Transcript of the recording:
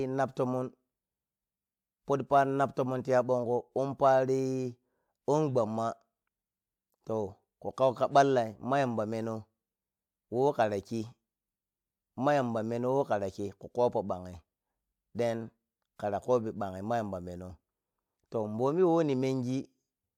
nap tomon podu para nap tomon tiya bengo um pari umghamma toh, khu kau ka ballai ma yamba menou who kara khi ma yamba menou who kara khi khu kopou banhi den. kara kobi banhi ma yamba menou toh mbom whe ni mengi